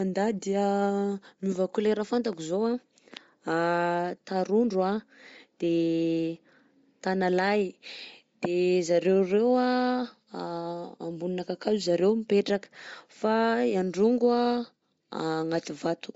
mandady miova couleur fantako zao anh: tarondro de tanalahy, de zareo anh amboninà kakazo zareo ireo mipetraka fa i androngo anh agnaty vato.